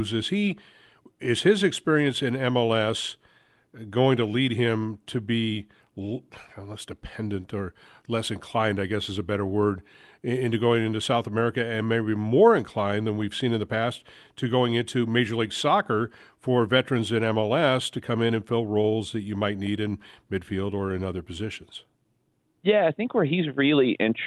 Is he, is his experience in MLS? going to lead him to be less dependent or less inclined, I guess is a better word, into going into South America and maybe more inclined than we've seen in the past to going into Major League Soccer for veterans in MLS to come in and fill roles that you might need in midfield or in other positions? Yeah, I think where he's really